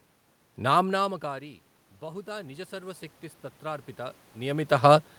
నామ్నామకారి బహుధా నిజ సర్వ శక్తి స్తత్రార్పితా నియమితః